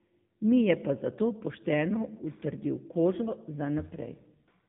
Mi je pa zato pošteno utrdil kožo za naprej.